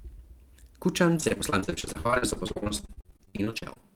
Kučan se je poslancem še zahvalil za pozornost in odšel.